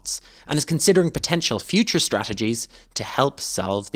and is considering potential future strategies to help solve